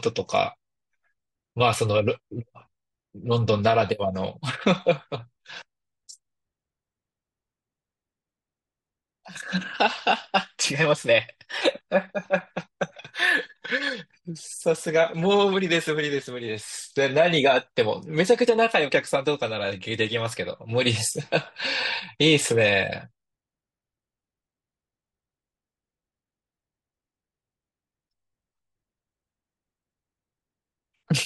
ととか、まあ、その、ロ、ロンドンならではの 違いますね。さすが、もう無理です、無理です、無理です。で、何があっても、めちゃくちゃ仲いいお客さんとかなら聞いていきますけど、無理です。いいっすね。